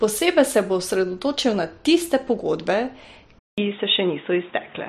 Posebej se bo osredotočil na tiste pogodbe, ki se še niso iztekle.